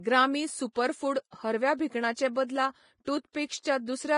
ग्रामी सुपरफूड हरव्या भिकणा चे बदला टूथपिक्स च्या दुसऱ्या